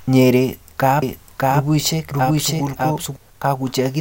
nyeree kab rupishek ab sukul ko kakuchakit